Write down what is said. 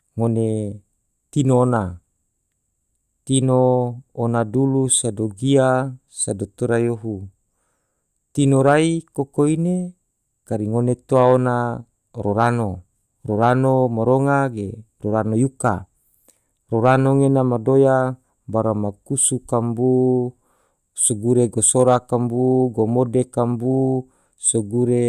ngone tino ona tino ona dulu sado gia sado tora yohu tino rain koko ine kari ngone toa ona ororrano, rorano maronga ge rorano yukan rorano ngena madoya bara makusu kambu so gure gosora kambu gamode kambu so gure